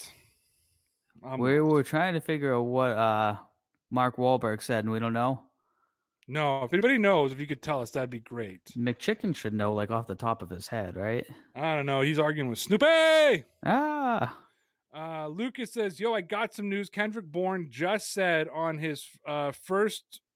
I'm we lost. were trying to figure out what uh Mark Wahlberg said, and we don't know? No, if anybody knows, if you could tell us, that'd be great. McChicken should know, like off the top of his head, right? I don't know. He's arguing with Snoopy. Ah. Uh, Lucas says, "Yo, I got some news. Kendrick Bourne just said on his uh, first